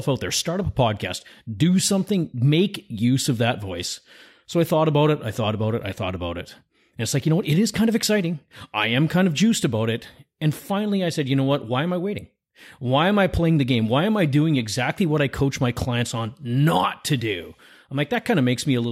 out there, start up a podcast, do something, make use of that voice. So I thought about it, I thought about it, I thought about it. And it's like, you know what? It is kind of exciting. I am kind of juiced about it. And finally, I said, you know what? Why am I waiting? Why am I playing the game? Why am I doing exactly what I coach my clients on not to do? I'm like, that kind of makes me a little